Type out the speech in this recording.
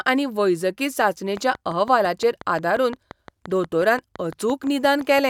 आनी वैजकी चांचणेच्या अहवालाचेर आदारून दोतोरान अचूक निदान केलें